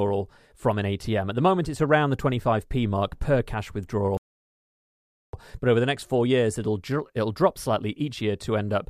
from an ATM. At the moment, it's around the 25p mark per cash withdrawal, but over the next four years, it'll it'll drop slightly each year to end up